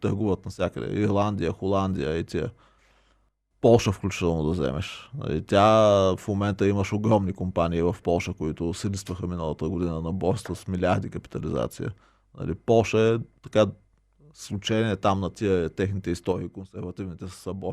търгуват навсякъде. Ирландия, Холандия и тия. Полша включително да вземеш. И нали, тя в момента имаш огромни компании в Полша, които се миналата година на борста с милиарди капитализация. Нали, Полша е така случение там на тия техните истории, консервативните с